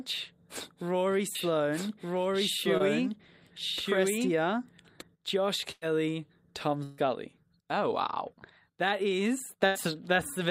Rory Sloane, Shuey, Prestia, Josh Kelly, Tom Scully. Oh wow. That is that's that's the